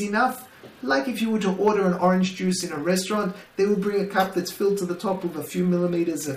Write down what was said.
enough like if you were to order an orange juice in a restaurant, they would bring a cup that's filled to the top with a few millimeters of